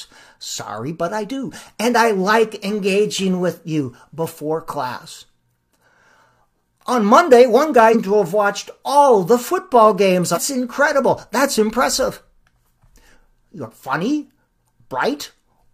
Sorry, but I do. And I like engaging with you before class. On Monday, one guy to have watched all the football games That's incredible. That's impressive. You're funny, bright,